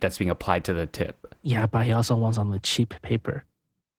that's being applied to the tip. Yeah, but he also wants on the cheap paper.